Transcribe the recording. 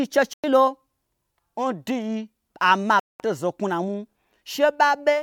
chechei lo nduyi amma ɓato zo knwunua mwim she ɓaɓe